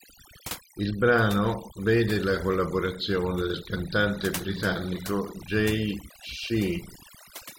Il brano vede la collaborazione del cantante britannico Jay Sean.